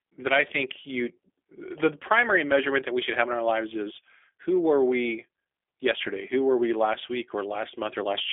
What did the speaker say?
that I think you, the primary measurement that we should have in our lives is who were we yesterday? Who were we last week or last month or last